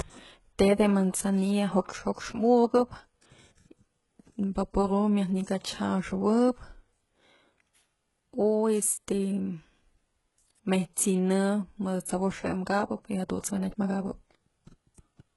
Te de manzanilla jox jox mukëp y baporu myaj nëkach jaxëwëb o este mëj t'sinë mëdë t'sëbox je'e kabëb jadunt's wenatyë ëkabëb.